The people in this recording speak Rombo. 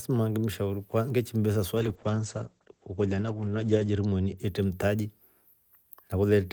Lasma ngimshauri kwa- ngechimbesa swali kwansa kolya naku- najiajiri moni etre mtaji?, ngakolya etre